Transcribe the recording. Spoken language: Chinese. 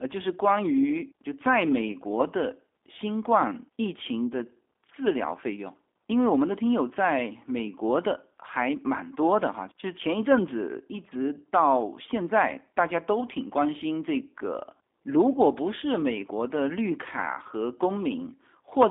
呃，就是关于就在美国的新冠疫情的治疗费用，因为我们的听友在美国的还蛮多的哈。就是前一阵子一直到现在，大家都挺关心这个，如果不是美国的绿卡和公民，或